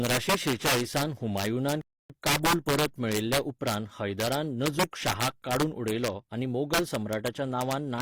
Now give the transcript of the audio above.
पंदराशें शेचाळीसांत हुमायूनान काबूल परत मेळयल्या उपरांत हैदरान नझुक शाहाक काडून उडयलो आनी मोगल सम्राटाच्या नांवान